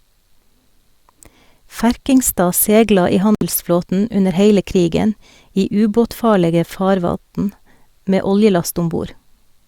Ferkingstad segla i handelsflåten under heile krigen, i ubåtfarlege farvatn, med oljelast om bord.